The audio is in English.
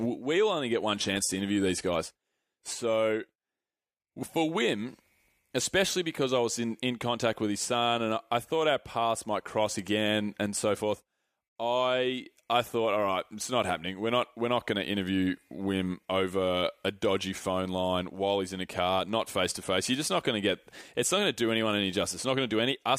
We all only get one chance to interview these guys. So for Wim, especially because I was in, in contact with his son and I, I thought our paths might cross again and so forth. I I thought, all right, it's not happening. We're not we're not going to interview Wim over a dodgy phone line while he's in a car, not face to face. You're just not going to get. It's not going to do anyone any justice. It's not going to do any us